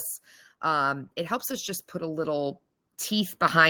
um, it helps us just put a little teeth behind